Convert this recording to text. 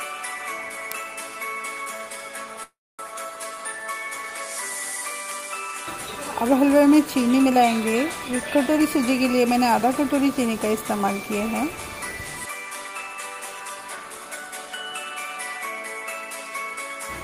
अब हलवे में चीनी मिलाएंगे एक कटोरी सूजी के लिए मैंने आधा कटोरी चीनी का इस्तेमाल किया है